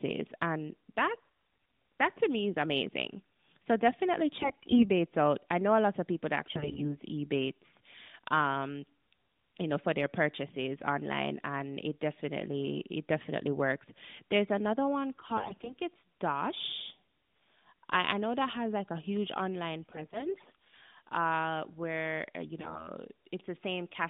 and that that to me is amazing. So definitely check Ebates out. I know a lot of people that actually use Ebates. Um, you know for their purchases online and it definitely it definitely works there's another one called i think it's Dosh i, I know that has like a huge online presence uh, where uh, you know it's the same